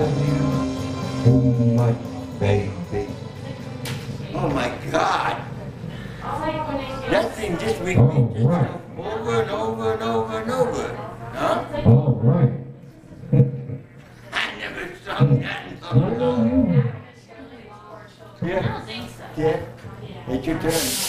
love you too much, baby. Oh my God! That thing just repeats oh, right. over and over and over and over. Huh? All right. I never sung hmm. that. No, no, you. Yeah. I don't think so. Yeah. It's your turn.